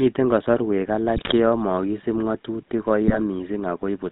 Miten kasarwek alak che yon mokisip ngotutik ko ya kot missing ago ipu